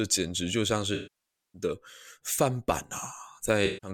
简直就像是的翻版啊！在